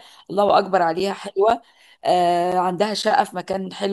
الله أكبر عليها حلوة آه عندها شقة في مكان حلو